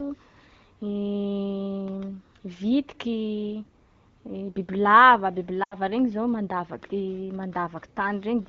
i vitiky, bibilava- bibilava regny zao mandavaky ti- manadavaky tany reny de